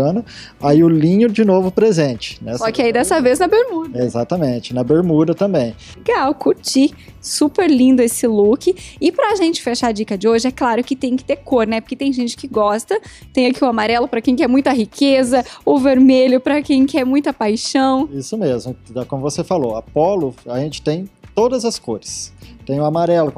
Aí o linho de novo presente. Nessa né? Só que aí dessa vez na bermuda. Exatamente, na bermuda também. Legal, curti. Super lindo esse look. E pra gente fechar a dica de hoje, é claro que tem que ter cor, né? Porque tem gente que gosta gosta. Tem aqui o amarelo para quem quer muita riqueza, o vermelho para quem quer muita paixão. Isso mesmo, como você falou, Apolo, a gente tem todas as cores. Tem o amarelo, como